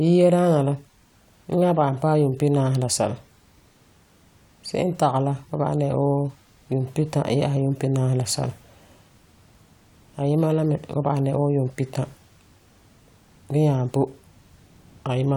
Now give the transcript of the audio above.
yia daana la wan ba'asum paɛ yuunpinaasi la sɛla Ayima la wan ba'asum dɛna wuu yuumpitã gee nyaa bo ayima